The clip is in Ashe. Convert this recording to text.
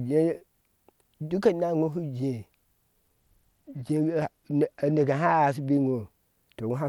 uje ne duk eneŋ eŋo shu jee ujee na ha eai aneka háá eaishibi iŋo to ŋo hau